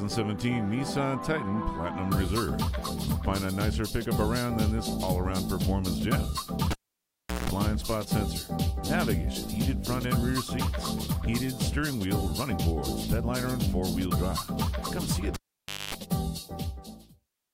2017 Nissan Titan Platinum Reserve. Find a nicer pickup around than this all-around performance gem. blind spot sensor, navigation, heated front and rear seats, heated steering wheel, running boards, headliner, and four-wheel drive. Come see it